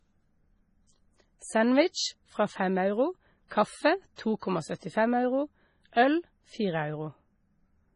Sandwich fra 5 euro, kaffe 2,75 euro, øl 4 euro.